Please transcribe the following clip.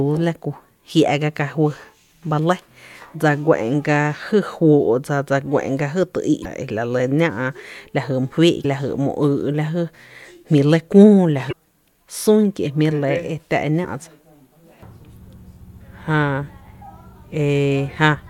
la ku, jia’ ga ka fy ba lɇ dsa guá’n ga jy fóó’ dsa dse guá’n la jy ty í’ e la lɇ náá’ lajy my féé’ la jy ´mo ýý’ lajy jmí’ lɇ kuöö la sún kie’ jmíí re lɇ e tⱥ e náá’ dsa jää e jää